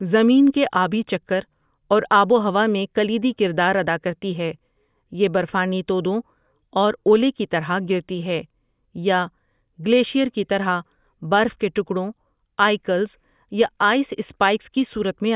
زمین کے آبی چکر اور آب و ہوا میں کلیدی کردار ادا کرتی ہے یہ برفانی تودوں اور اولے کی طرح گرتی ہے یا گلیشیر کی طرح برف کے ٹکڑوں ، آئیکلز یا آئس سپائیکس کی صورت میں